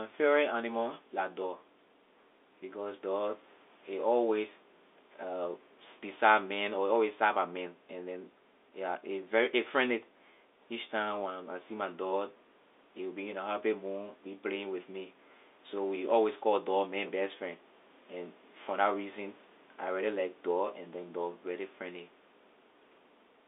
favorite animal la dog because dog a always uh beside men or always side my men and then a very a friendly each time when I see my dog a will be in a happy mood be playing with me so we always call dog man best friend and from that reason I really like dog and then dog really friendly.